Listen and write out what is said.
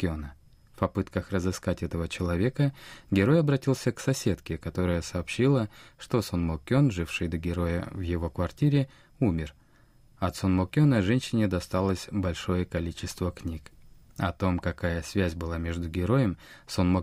Моккёна. В попытках разыскать этого человека герой обратился к соседке, которая сообщила, что Сон Мокён, живший до героя в его квартире, умер. От Сон Мокёна женщине досталось большое количество книг. О том, какая связь была между героем Сон